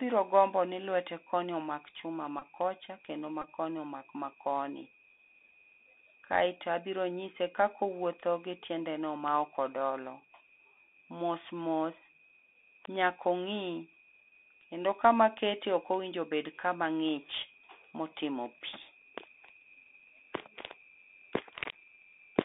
abiro gombo ni lwete koni omak chuma makocha kendo makoni omak ma koni. Kaeto abiro nyise kaka owuotho gi tiende no ma ok odolo. Mosmos nyaka ong'ii kendo kama akete ok owinjo obed kama ng'ich motimo pii.